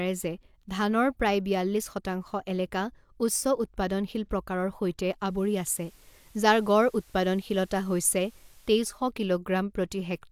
পাৰে যে ধানৰ প্ৰায় বিয়াল্লিছ শতাংশ এলেকা উচ্চ উৎপাদনশীল প্ৰকাৰৰ সৈতে আৱৰি আছে যাৰ গড় উৎপাদনশীলতা হৈছে তেইছ শ কিলোগ্ৰাম প্ৰতি